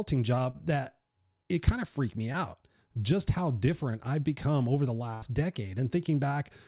job, that it kind of freaked me out just how different I've become over the last decade. And thinking back,